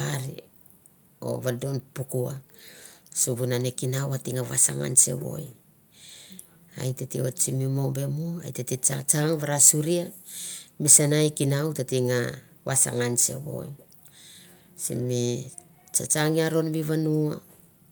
o vasang sevoi. a e tete oit simi mo e tete oit simi mo be mo, e tete tsang vasangan sevoi, simi tsatang i aron mi vanu,